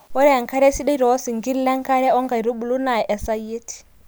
ore enkare sidai too sinkir le nkare o kaitubulu naa esayiet